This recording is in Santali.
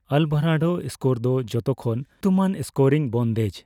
ᱟᱞᱵᱷᱟᱨᱟᱰᱳ ᱥᱠᱳᱨ ᱫᱚ ᱡᱚᱛᱚ ᱠᱷᱚᱱ ᱧᱩᱛᱩᱢᱟᱱ ᱥᱠᱳᱨᱤᱝ ᱵᱚᱱᱫᱷᱮᱡᱽ ᱾